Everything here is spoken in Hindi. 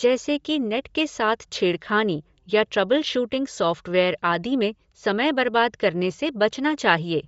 जैसे कि नेट के साथ छेड़खानी या ट्रबल शूटिंग सॉफ़्टवेयर आदि में, समय बर्बाद करने से बचना चाहिए।